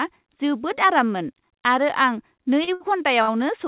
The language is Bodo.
जोबोद आराममोन आरो आं नै घन्टायावनो